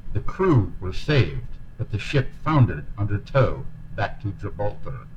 The crew were saved, but the ship foundered under tow back to Gibraltar.